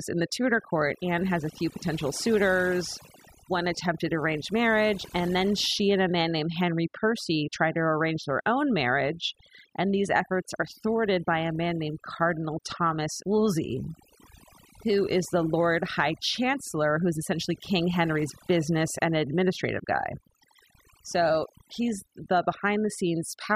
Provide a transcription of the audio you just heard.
in the Tudor court, Anne has a few potential suitors, one attempted arranged marriage, and then she and a man named Henry Percy try to arrange their own marriage. And these efforts are thwarted by a man named Cardinal Thomas Wolsey, who is the Lord High Chancellor, who's essentially King Henry's business and administrative guy. So he's the behind the scenes power